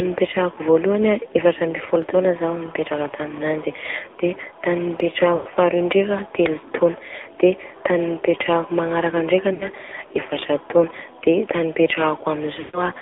nipetrahako voaloany an efatra ambiny folo taona, de tany nipetrahako faha roy ndreka a telo taona, de tany nipetrahako magnaraka ndrekany an efatra taona, de tany ipetrahako amzô a